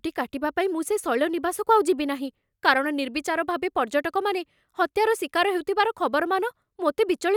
ଛୁଟି କାଟିବା ପାଇଁ ମୁଁ ସେ ଶୈଳନିବାସକୁ ଆଉ ଯିବି ନାହିଁ, କାରଣ ନିର୍ବିଚାର ଭାବେ ପର୍ଯ୍ୟଟକମାନେ ହତ୍ୟାର ଶିକାର ହେଉଥିବାର ଖବରମାନ ମୋତେ ବିଚଳିତ